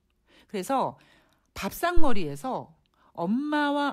그래서 밥상머리에서 엄마와